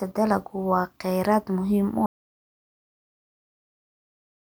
dalaggu waa kheyraad muhiim u